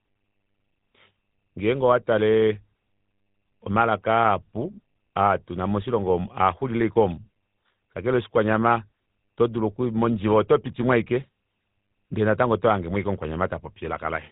ngeenge owatale omalaka ahapu aatuna moshilongo omu aaxuila aaike omu kakele oshikwanyama otodulu oku mondjiva otopitimo aike ndee natango oto hangemo ashike omukwanyama tapopi elaka laye.